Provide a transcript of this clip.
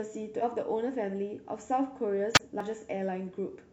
to engulf the owner family of South Korea's largest airline group